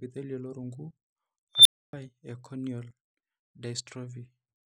eEpithelial orungu arambai corneal dystrophy?